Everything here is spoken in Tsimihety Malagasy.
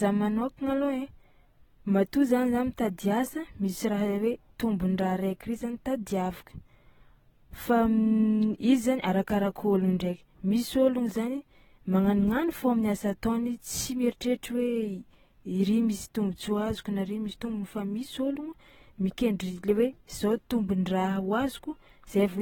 za manôkagna alôha ai matoa zany za mitady asa misy raha hoe tombon-draha raiky ry zany tadiaviko fô izy zainy arakaraka ôlogno ndraiky misy ôlogno zany magnanognano fao amin'ny asa ataony tsy mieritreritry hoe iry misy tombontsoa azoko na ry misy tombony fa misy ôlogno mikendry le hoe zao tombon-draha ho azoko zay vao